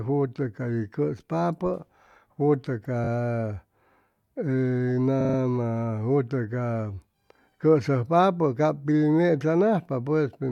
jutʉ cay cʉspapʉ jutʉ ca hʉy nama jutʉc ca cʉsʉjpapʉ cap pi hʉy mechanajpa pues